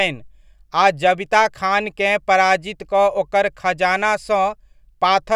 आ जबिता खानकेँ पराजित कऽ ओकर खजानासँ